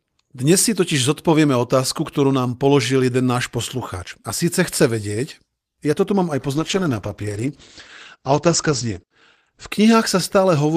Dnes si totiž zodpovieme otázku, ktorú nám položil jeden náš poslucháč. A síce chce vedieť, ja to tu mám aj poznačené na papieri, a otázka znie. V knihách sa stále hovorí